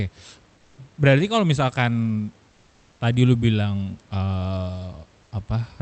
Okay. Berarti kalau misalkan tadi lu bilang uh, apa